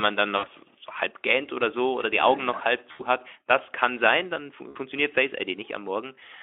man dann noch so halb gähnt oder so oder die Augen noch halb zu hat. Das kann sein, dann fun funktioniert Face ID nicht am Morgen.